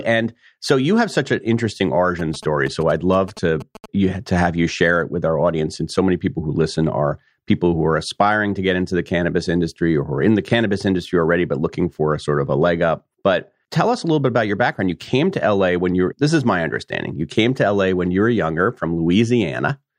And so you have such an interesting origin story. So I'd love to you to have you share it with our audience. And so many people who listen are people who are aspiring to get into the cannabis industry or who are in the cannabis industry already, but looking for a sort of a leg up. But tell us a little bit about your background. You came to LA when you're, this is my understanding, you came to LA when you were younger from Louisiana